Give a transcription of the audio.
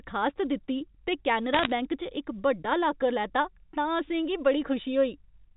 दरखास्त दित्ती ते कैनरा बैंक च इक बड्डा लाकर लैता तां असें गी बड़ी खुशी होई।